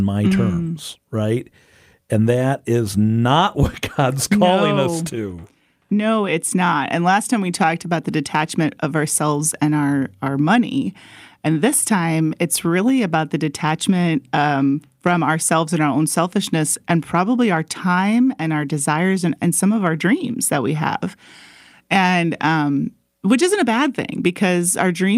my mm-hmm. terms, right? And that is not what God's calling no. us to. No, it's not. And last time we talked about the detachment of ourselves and our, our money. And this time it's really about the detachment um, from ourselves and our own selfishness and probably our time and our desires and, and some of our dreams that we have. And um, which isn't a bad thing because our dreams